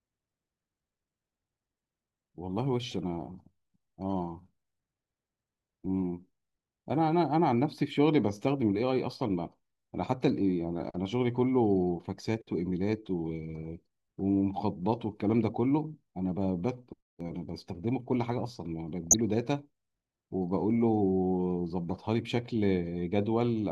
والله وش انا اه امم انا انا انا عن نفسي في شغلي بستخدم الاي اي اصلا ما انا حتى الاي يعني انا شغلي كله فاكسات وايميلات و... ومخططات والكلام ده كله انا ب... بت... انا بستخدمه في كل حاجه اصلا ما بديله داتا وبقول له ظبطها لي بشكل جدول